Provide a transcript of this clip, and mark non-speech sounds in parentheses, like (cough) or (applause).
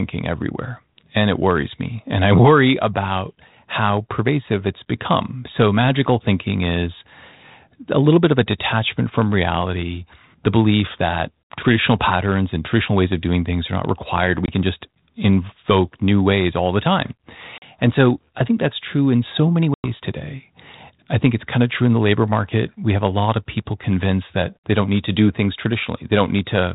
thinking everywhere and it worries me. And I (laughs) worry about how pervasive it's become. So, magical thinking is a little bit of a detachment from reality, the belief that traditional patterns and traditional ways of doing things are not required. We can just invoke new ways all the time. And so, I think that's true in so many ways today. I think it's kind of true in the labor market. We have a lot of people convinced that they don't need to do things traditionally. They don't need to